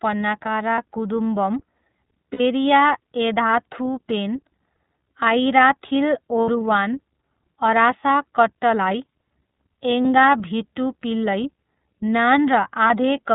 पन्नाकारा कुदुम्बम, पेरिया एदाथु पेन, आयिराथिल ओरुवान, अरासा कट्टलाई, एङ्गा भिट्टू पिल्लई, नान र आधे